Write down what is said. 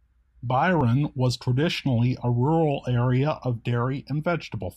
Byron was traditionally a rural area of dairy and vegetable